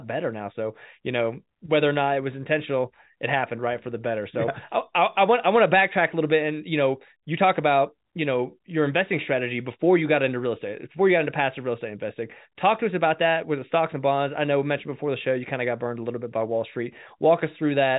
better now. So you know whether or not it was intentional, it happened right for the better. So yes. I, I, I want I want to backtrack a little bit, and you know, you talk about you know your investing strategy before you got into real estate before you got into passive real estate investing talk to us about that was it stocks and bonds i know mentioned before the show you kind of got burned a little bit by wall street walk us through that